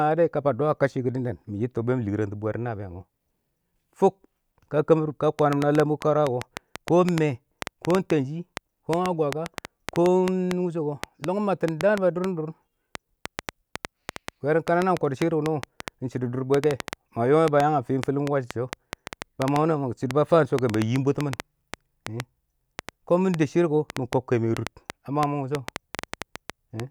yadɛ, ka ma ba dwa a katchɪ kɔ, mɪ yɪttɔ bɛ lɪrɛngtʊ bwɛbɪr nabɪyang dɪ shɔ, fʊk ka kəmbir, ka kwaan mɪn a lambɔ wɪ karʊwa kɔ, kɔ ɪng mɛɛ, kɔ ɪng tɛnshɪ, kɔ ɪng akwakwa, kɔ ɪng wʊshɔ kɔ, lɔng mabtɪn daan ba dʊrɪn dʊr,bwɛbɪr kɔdɔ shɪr wʊnʊ wɔ, ɪng shɪdɔ dʊr bwɛkɛ, kɔ ba yang ɪng fɪlɪn wash kɔ, shɪdɔ ba fa ɪng shɔ kɛ ba yɪ ɪng bʊtʊn shɪn, kɔn mɪ dəb shɪr kɔ, mɪ kɔb kɛshɛ nɪ rɪb, a mang mɪn wʊshʊ ehh.